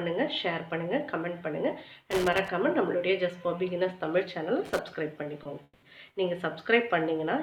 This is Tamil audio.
பண்ணுங்கள் ஷேர் பண்ணுங்கள் கமெண்ட் பண்ணுங்கள் அண்ட் மறக்காமல் நம்மளுடைய ஜஸ்ட் ஃபார் பிகினர்ஸ் தமிழ் சேனலை சப்ஸ்கிரைப் பண்ணிக்கோங்க நீங்கள் சப்ஸ்கிரைப் பண்ணிங்கன்னா